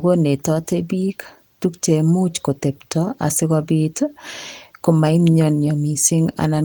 akonetate bik tuk cheimuch kotebto asikobit komamnyania mising anan